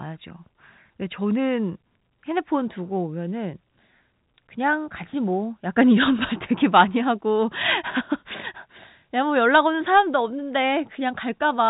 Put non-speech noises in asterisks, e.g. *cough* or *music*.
와야죠. 근데 네, 저는 핸드폰 두고 오면은, 그냥 가지 뭐. 약간 이런 *laughs* 말 되게 많이 하고. 야, *laughs* 뭐 연락 오는 사람도 없는데, 그냥 갈까봐.